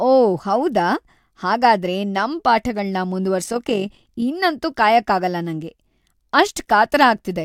ಓಹ್‌ ಹೌದಾ!‌ ಹಾಗಾದ್ರೆ ನಮ್ ಪಾಠಗಳ್ನ ಮುಂದ್ವರ್ಸೋಕೆ ಇನ್ನಂತೂ ಕಾಯೋಕಾಗಲ್ಲ ನಂಗೆ.. ಅಷ್ಟ್ ಕಾತರ ಆಗ್ತಿದೆ!